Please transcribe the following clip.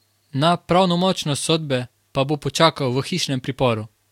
Na pravnomočnost sodbe pa bo počakal v hišnem priporu.